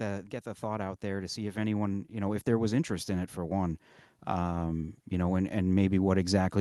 the get the thought out there to see if anyone you know if there was interest in it for one, um, you know, and and maybe what exactly that